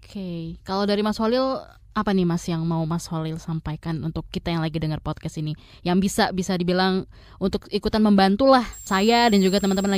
okay. kalau dari Mas Holil apa nih Mas yang mau Mas Holil sampaikan untuk kita yang lagi dengar podcast ini, yang bisa bisa dibilang untuk ikutan membantulah saya dan juga teman-teman